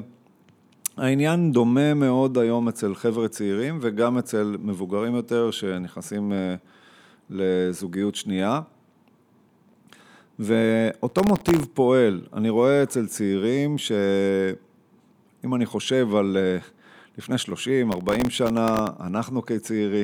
והעניין דומה מאוד היום אצל חבר'ה צעירים וגם אצל מבוגרים יותר שנכנסים אה, לזוגיות שנייה. ואותו מוטיב פועל, אני רואה אצל צעירים שאם אני חושב על אה, לפני 30, 40 שנה, אנחנו כצעירים,